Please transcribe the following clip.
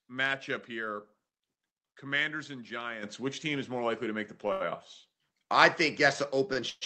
matchup here Commanders and Giants. Which team is more likely to make the playoffs? I think that's an open